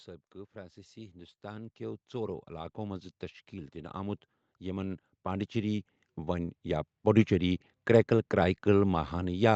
سٲبقہٕ فرانسیسی ہندوستان کٮ۪و ژورو علاقو منٛزٕ تشکیٖل دِنہٕ آمُت، یمن پانڈیچیری، وۄنۍ پٗدوُچری، کریکل کرائیکل، ماہایہ تہٕ